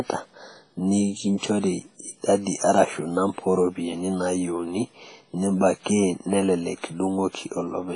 nikinchori idadi arashi inamba ooropiyiani naayieuni ni burgaiin nelelek kidung'oki olopeny